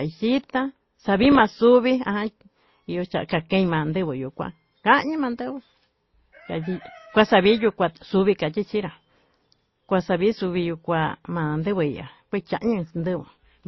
yitá xami vaxumi taí icha kankema'a kuanre yuu kuán, kaye mandenguá yayii kua xaviyu kuua xuvií kuá yachachinra kua xavii xuu vió kua mandeviyá vichañi kuandenguó,